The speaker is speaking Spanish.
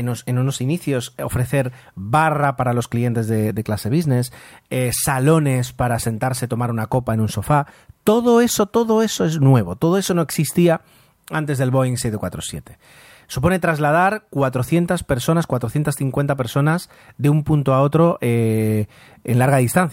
en, unos inicios ofrecer barra para los clientes de, clase business, eh, salones para sentarse, tomar una copa en un sofá. Todo eso, todo eso es nuevo, todo eso no existía antes del Boeing 747. Supone trasladar 400 personas, 450 personas de un punto a otro eh, en larga distancia,